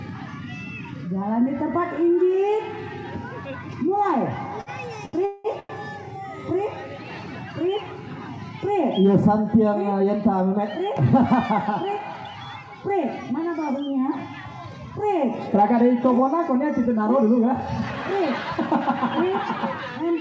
Jalan di tempat tinggi. Iya santian yang tamet. Pre, mana babunya? Pre. Terakhir dari Tobona konya kita naro dulu ya. Pre, pre, nanti.